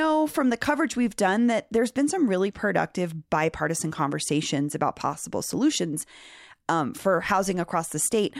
know from the coverage we've done that there's been some really productive bipartisan conversations about possible solutions um, for housing across the state.